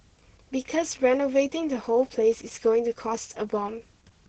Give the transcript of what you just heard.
because renovating the whole place is going to cost a bomb